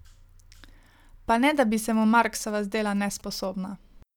Pa ne da bi se mu Marksova zdela nesposobna.